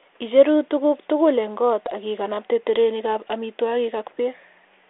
Icheru tuguk tugul eng koot ak iganabte terenikab amitwogik ak beek.